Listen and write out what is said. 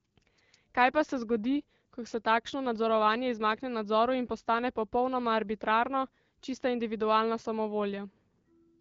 Kaj pa se zgodi, ko se takšno nadzorovanje izmakne nadzoru in postane popolnoma arbitrarno, čista individualna samovolja?